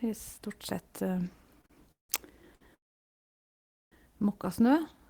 Vi stort sett måka snø,